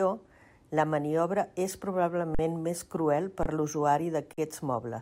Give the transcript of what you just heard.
la maniobra és probablement més cruel per l'usuari d'aquests mobles.